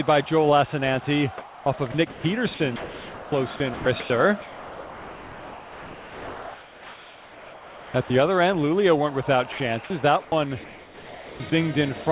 by Joel Lassinanti off of Nick Peterson's close-in wrister. At the other end, Lulea weren't without chances. That one zinged in front